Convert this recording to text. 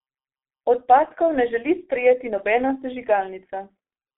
Odpadkov ne želi sprejeti nobena sežigalnica.